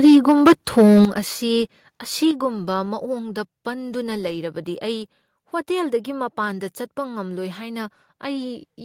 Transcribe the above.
ꯀꯔꯤꯒꯨꯝꯕ ꯊꯣꯡ ꯑꯁꯤ ꯑꯁꯤꯒꯨꯝꯕ ꯃꯑꯣꯡꯗ ꯄꯟꯗꯨꯅ ꯂꯩꯔꯕꯗꯤ ꯑꯩ ꯍꯣꯇꯦꯜꯗꯒꯤ ꯃꯄꯥꯟꯗ ꯆꯠꯄ ꯉꯝꯂꯣꯏ ꯍꯥꯏꯅ ꯑꯩ